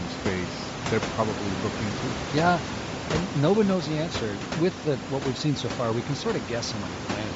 in space, they're probably looking too. Yeah, and no one knows the answer. With the, what we've seen so far, we can sort of guess how many planets